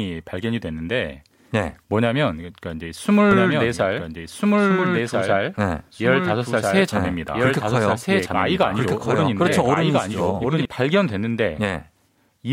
발견이 됐는데 네. 뭐냐면 그러니까 이제 24살, 22살, 네. 15살 세 자매입니다. 그렇게 커요? 예, 그러니까 아이가 아니죠. 어른인데. 그렇죠. 어른이시죠. 이분들이 발견됐는데 네.